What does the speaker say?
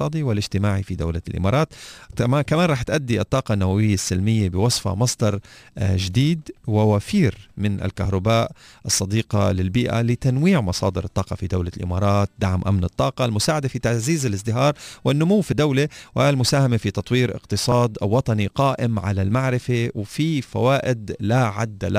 والاجتماعي في دولة الإمارات كمان راح تأدي الطاقة النووية السلمية بوصفها مصدر آه، جديد ووفير من الكهرباء الصديقة للبيئة لتنويع مصادر الطاقة في دولة الإمارات دعم أمن الطاقة المساعدة في تعزيز الازدهار والنمو في الدولة والمساهمة في تطوير اقتصاد وطني قائم على المعرفة وفي فوائد لا عد